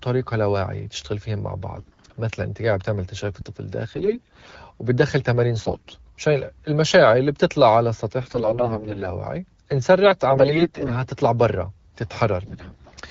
وطريقه لا واعيه تشتغل فيهم مع بعض مثلا انت قاعد بتعمل تشافي الطفل الداخلي وبتدخل تمارين صوت مشان المشاعر اللي بتطلع على السطح طلعناها من اللاوعي نسرع عمليه انها تطلع برا تتحرر منها